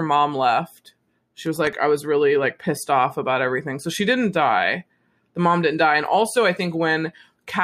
mom left. She was like, I was really like pissed off about everything. So she didn't die. The mom didn't die. And also I think when